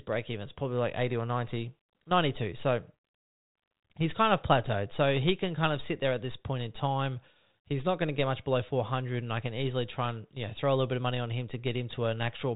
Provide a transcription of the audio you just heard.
break even? It's probably like 80 or 90, 92. So he's kind of plateaued. So he can kind of sit there at this point in time he's not going to get much below 400, and I can easily try and you know, throw a little bit of money on him to get him to an actual